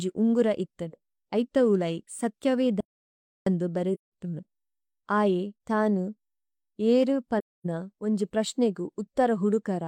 ഉന്ഗുര ഇത്തേ, ഐതവുലൈ സത്യവേദരി പന്ദു ബേരേദിപ്നി। അഏതനു ഏരു പന്പുന ഓന്ജി പ്രശ്നേഗു ഉത്തര ഹുദുകര